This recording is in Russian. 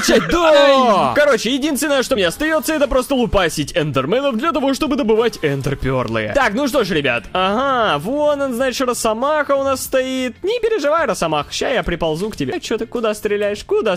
да! Короче, единственное, что мне остается, это просто лупасить эндерменов для того, чтобы добывать эндерперлы. Так, ну что ж, ребят. Ага, вон он, значит, Росомаха у нас стоит. Не переживай, Росомах, ща я приползу к тебе. А что ты куда стреляешь? Куда